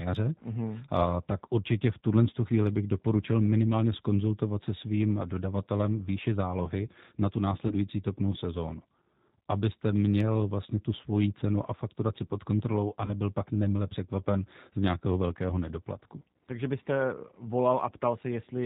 jaře, mm-hmm. a, tak určitě v tuhle chvíli bych doporučil minimálně skonzultovat se svým dodavatelem výše zálohy na tu následující topnou sezónu abyste měl vlastně tu svoji cenu a fakturaci pod kontrolou a nebyl pak nemile překvapen z nějakého velkého nedoplatku. Takže byste volal a ptal se, jestli